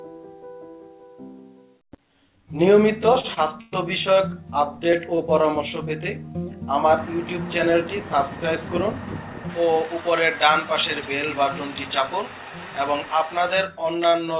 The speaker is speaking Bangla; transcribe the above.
নিয়মিত স্বাস্থ্য বিষয়ক আপডেট ও পরামর্শ পেতে আমার ইউটিউব চ্যানেলটি সাবস্ক্রাইব করুন ও উপরের ডান পাশের বেল বাটনটি চাপুন এবং আপনাদের অন্যান্য সোশ্যাল